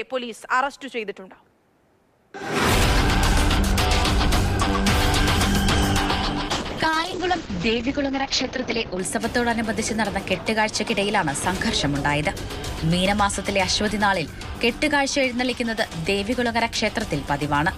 police arrest ചെയ്തിട്ടുണ്ട് കായംകുളം ദേവികുളങ്ങര ക്ഷേത്രത്തിലെ ഉത്സവത്തോടനുബന്ധിച്ച് നടന്ന കെട്ടുകാഴ്ചയ്ക്കിടയിലാണ് സംഘർഷമുണ്ടായത് മീനമാസത്തിലെ അശ്വതി നാളിൽ കെട്ടുകാഴ്ച എഴുന്നള്ളിക്കുന്നത് ദേവികുളങ്ങര ക്ഷേത്രത്തിൽ പതിവാണ്